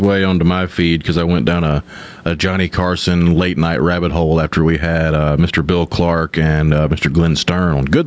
way onto my feed because I went down a, a Johnny Carson late night rabbit hole after we had uh, Mr. Bill Clark and uh, Mr. Glenn Stern on Good